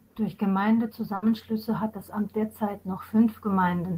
Durch Gemeindezusammenschlüsse hat das Amt derzeit noch fünf Gemeinden.